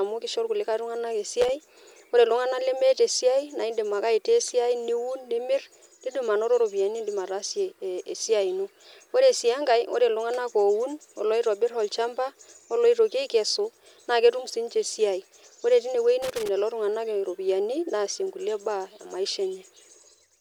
amu kisho kulie tungana esiai ore iltungana lemeeta esiai naa idim ake aitaa esiai niu nimir nidim anoto ropiyiani nidim ataasie esia ino. Ore si enkae ore iltungana oun oloitobir olchamba oloitoki aikesu naa ketum si ninche esiai, ore teine wueji netum lelo tungana iropiyiani naasie kulie baa emaisha ennye.